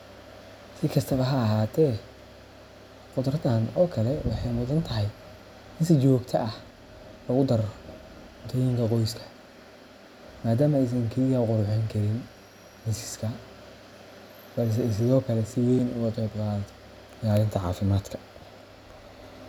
Si kastaba ha ahaatee, khudraddan oo kale waxay mudan tahay in si joogto ah loogu daro cuntooyinka qoyska, maadaama aysan kaliya qurxin karin miiska, balse ay sidoo kale si weyn uga qayb qaadato ilaalinta caafimaadka